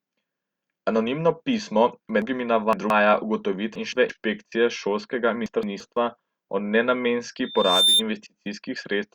Anonimno pismo med drugim navaja ugotovitve inšpekcije šolskega ministrstva o nenamenski porabi investicijskih sredstev